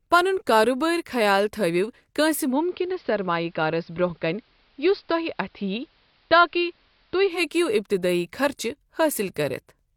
پنن كاربٲرۍ خیال تھٲوِو كٲنسہِ ممكِنہٕ سرمایہ كارس برونہہ كنۍ یس توہہ اتھہِ یی تاكہِ تُہۍ ہیكِو ابتدٲیی خرچہٕ حٲصِل كرِتھ ۔